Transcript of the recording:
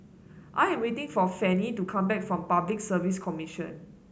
I am waiting for Fannye to come back from Public Service Commission